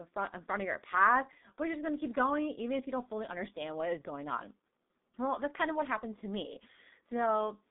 the front in front of your path, but you're just going to keep going even if you don't fully understand what is going on. Well, that's kind of what happened to me. So,